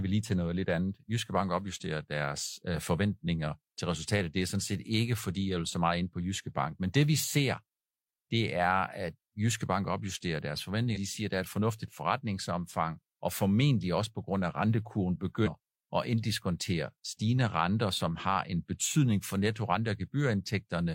vi lige til noget lidt andet. Jyske Bank opjusterer deres øh, forventninger til resultatet. Det er sådan set ikke, fordi jeg er så meget ind på Jyske Bank, men det vi ser, det er, at Jyske Bank opjusterer deres forventninger. De siger, at der er et fornuftigt forretningsomfang, og formentlig også på grund af rentekurven begynder og inddiskontere stigende renter, som har en betydning for netto rente- og gebyrindtægterne,